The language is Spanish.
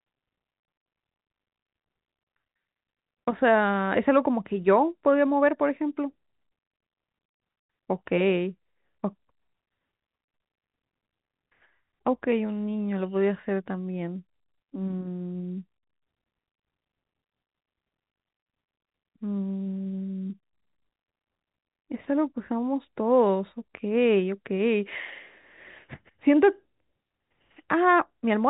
O sea, es algo como que yo podía mover, por ejemplo. Ok, o- ok, un niño lo podía hacer también. Mm, mm, Esa lo usamos todos. Ok, ok. Siento. Ah, ¿mi almohada?